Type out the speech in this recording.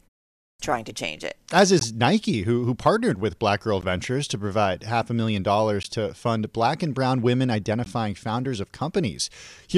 trying to change it. As is Nike, who, who partnered with Black Girl Ventures to provide half a million dollars to fund black and brown women identifying founders of companies. Here